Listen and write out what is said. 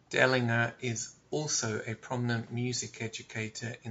Dehlinger is also a prominent music educator in